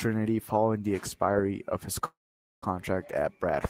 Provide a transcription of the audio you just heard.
Trinity following the expiry of his contract at